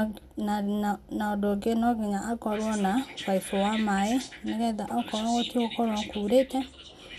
ũndũ ũngĩ no mũhaka akorwo na mũbaibũ wa maĩ, nĩgetha angĩkorwo gũtigũkorwo kurĩte